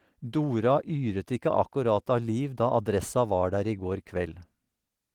Dora yret ikke akkurat av liv da Adressa var der i går kveld.